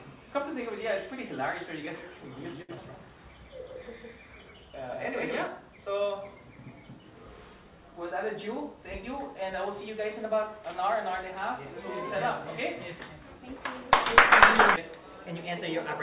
Come to think of it, yeah, it's pretty hilarious where you get used from. Uh, anyway, yeah, so with that a Jew, thank you, and I will see you guys in about an hour, an hour and a half. This will be set up, okay? Yes. Thank you. And you enter your